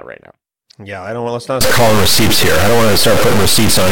right now. Yeah, I don't want. Let's not call in receipts here. I don't want to start putting receipts on